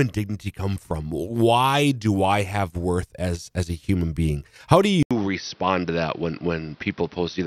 dignity come from why do i have worth as as a human being how do you respond to that when when people pose you